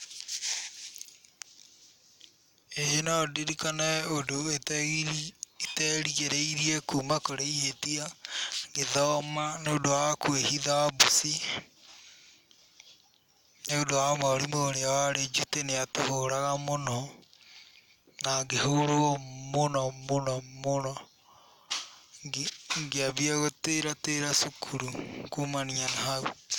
Ĩĩ no ndirikane ũndũ ũterĩgĩrĩire kuma kũrĩ ihĩtia ngĩthoma nĩ ũndũ wa kwĩhitha mbuci nĩũndũ mwarimũ ũrĩa warĩ njutĩ nĩ atũhũraga mũno na ngĩhũrwo mũno mũno mũno, ngĩambia gũtĩratĩra cukuru kumania na hau.